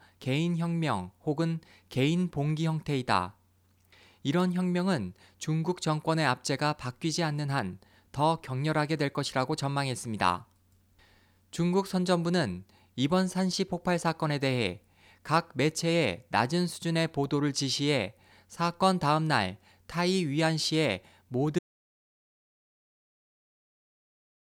개인 혁명 혹은 개인 봉기 형태이다. 이런 혁명은 중국 정권의 압제가 바뀌지 않는 한 더 격렬하게 될 것이라고 전망했습니다. 중국 선전부는 이번 산시 폭발 사건에 대해 각 매체에 낮은 수준의 보도를 지시해 사건 다음 날 타이 위안시의 모든